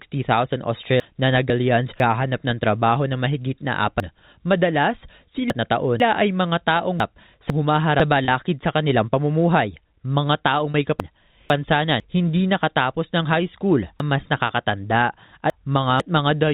Australians na naghahanap ng trabaho na mahigit na apat na taon. Madalas, sila ay mga taong humaharap sa balakid sa kanilang pamumuhay, mga taong may kapansanan, hindi nakatapos ng high school, mga mas nakakatanda at mga